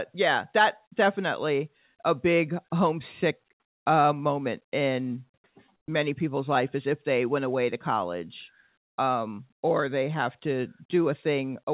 yeah, that definitely a big homesick uh, moment in many people's life is if they went away to college um, or they have to do a thing